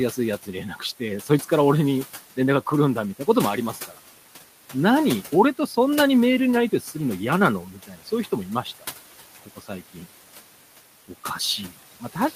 やすいやつに連絡して、そいつから俺に連絡が来るんだみたいなこともありますから。何俺とそんなにメールになり取りするの嫌なのみたいな、そういう人もいましたここ最近。おかしいみたいな。まあ